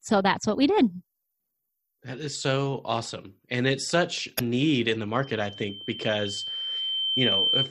so that's what we did. That is so awesome. And it's such need in the market, I think, because, you know,